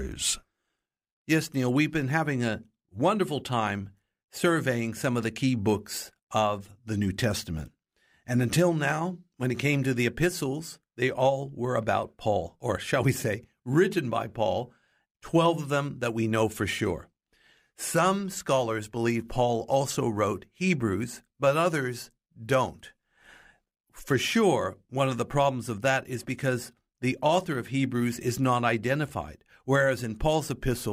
Yes, Neil, we've been having a wonderful time surveying some of the key books of the New Testament. And until now, when it came to the epistles, they all were about Paul, or shall we say, written by Paul, 12 of them that we know for sure. Some scholars believe Paul also wrote Hebrews, but others don't for sure, one of the problems of that is because the author of Hebrews is not identified, whereas in Paul's epistles,